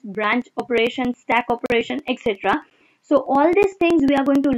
branch operations, stack operation, etc. So all these things we are going to